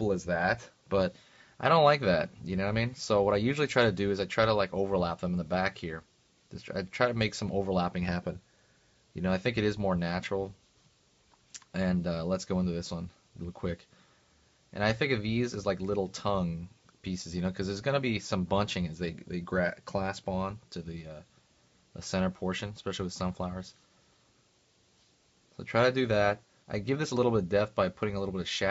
as that, but I don't like that. You know what I mean? So what I usually try to do is I try to like overlap them in the back here. Just I try to make some overlapping happen. You know, I think it is more natural. And uh, let's go into this one real quick. And I think of these as like little tongue pieces, you know, because there's going to be some bunching as they, they clasp on to the, uh, the center portion, especially with sunflowers. So try to do that. I give this a little bit of depth by putting a little bit of shadow